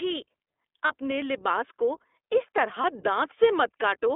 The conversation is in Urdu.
چھی، اپنے لباس کو اس طرح دانت سے مت کاٹو۔